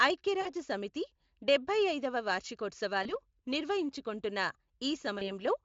ఐక్య రాజ్య సమితి డబ్బై ఐదవ వార్షికోత్సవాలు నిర్వహించుకుంటున్న ఈ సమయంలో